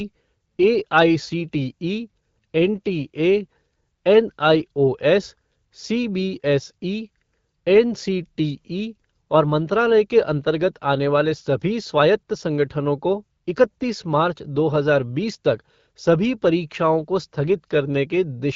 AICTE, NTA, NIOS, CBSE, NCTE और मंत्रालय के अंतर्गत आने वाले सभी स्वायत्त संगठनों को इकत्तीस मार्च, दो हजार बीस तक सभी परीक्षाओं को स्थगित करने के दिशा